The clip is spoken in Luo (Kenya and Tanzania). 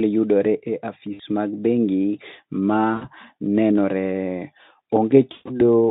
yudore e afis mar bengi ma nenore. Onge chudo